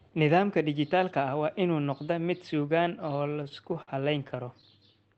Nidaamka dhijitaalka ah waa inuu noqdaa mid sugan oo la isku halayn karo.